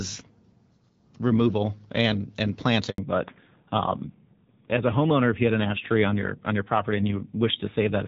is removal and and planting, but um, as a homeowner, if you had an ash tree on your on your property and you wish to save that,